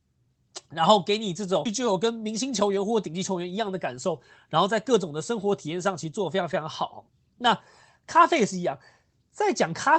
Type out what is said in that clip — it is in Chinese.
然后给你这种，就有跟明星球员或顶级球员一样的感受，然后在各种的生活体验上其实做的非常非常好。那咖啡也是一样，在讲咖